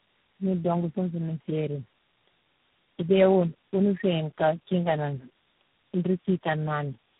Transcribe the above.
Miine dongu suune sune naa nféérine. Adééwuune wuune iféé nka jiiganone nruu siitarnani.